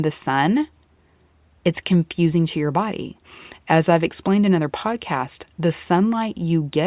the sun, it's confusing to your body. As I've explained in another podcast, the sunlight you get